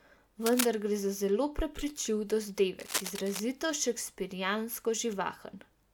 Vendar gre za zelo prepričljiv dozdevek, izrazito šekspirjansko živahen.